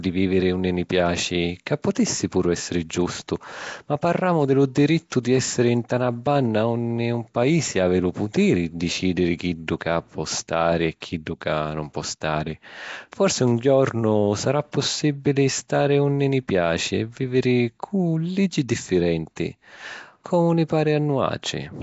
di vìviri unni ni piaci, ca putissi puru èssiri giustu, ma parramu di lu dirittu di èssiri nta na banna unni un paisi havi lu putiri di dicìdiri chiddu ca po stari e chiddu ca nun pò stari. Forsi un jornu sarrà pussìbili stari unni ni piaci e vìviri cu liggi diffirenti, comu ni pari a nuàutri.